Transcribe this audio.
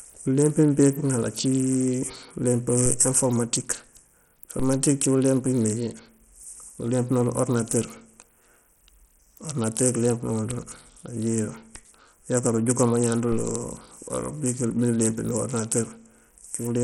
Ulemp uwí umpee pëŋal acíi ulemp eeforëmaatik. Eeforëmaatik ací ulemp uwíimee këëlempëná dí orënatër, orënatër ulempumëënţun an injí yëlun. Anjoo kárujúnkan bañaan dul, biinu lempí dí orënatër. Cíiwun ulemp